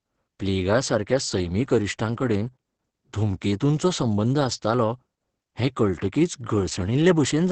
प्लेगासारक्या सैमीक अरिश्टांकडेन धूमकेतूंचो संबंद आसतालो हें कळटकीच गळसणिल्लेभशेन